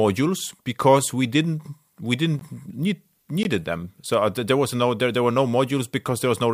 modules because we didn't we didn't need needed them. So uh, there was no there, there were no modules because there was no